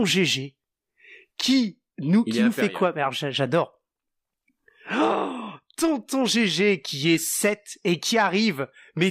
GG. Qui nous, qui nous fait quoi Alors, j'adore. Oh, tonton GG qui est 7 et qui arrive, mais